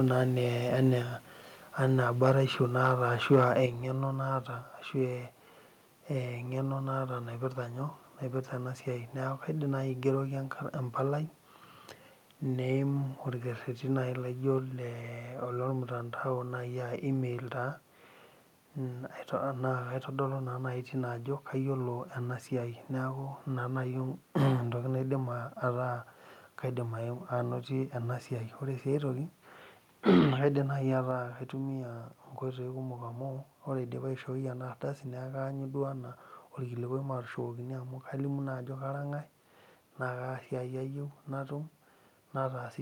enaa baraisho naata anaa eng'eno naata naipirta ena siai neeku kaidim naaji aigeroki embalai orekereri naaji le ormutandao naaji aa Emil taa naa kaitodolu naaji tine ajo kayiolo ena siai neeku ina naaji entoki naidim ajo etaa kaidim anotie ena siai ore sii ae toki naakaidim naaji ataa kaitumiya inkoitoi kumok amu ore pee aidim aishoi ena ardasi neeku kaidim ataanyu orkilikua maatushukokini ashua kalimu naa ajo kara ng'ae naa kaa siai ayieu natum nataasishe